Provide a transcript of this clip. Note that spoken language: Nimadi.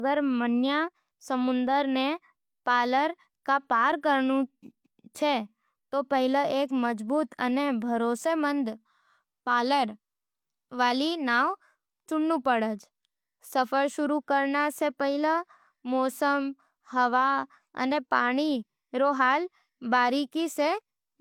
अगर मंया समुंदर ने पालर के पार करनो छे तो पहले एक मजबूत अने भरोसेमंद पालर वाली नाव चुनूं। सफर शुरू करण से पहले, मौसम, हवावां अने पानी रो हाल बारीकी सै